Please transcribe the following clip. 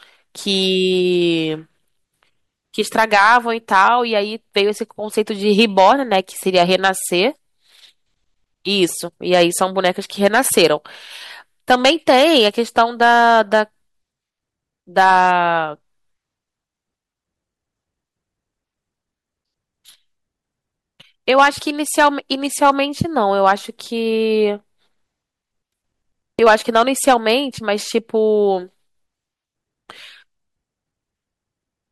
que que estragavam e tal, e aí veio esse conceito de reborn, né, que seria renascer. Isso. E aí são bonecas que renasceram. Também tem a questão da da, da... Eu acho que inicial, inicialmente não. Eu acho que eu acho que não inicialmente, mas tipo